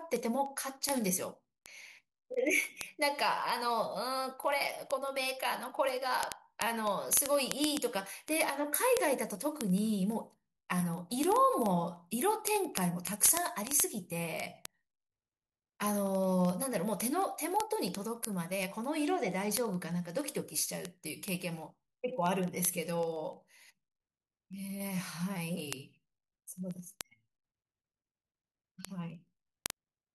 ってても買っちゃうんですよ。なんか、あの、うん、これ、このメーカーのこれが、あの、すごいいいとか、で、あの、海外だと特にもう、あの、色も、色展開もたくさんありすぎて、あのーなんだろう、もう手の、手元に届くまで、この色で大丈夫かなんかドキドキしちゃうっていう経験も結構あるんですけど、ねえー、はい。そうですね。はい。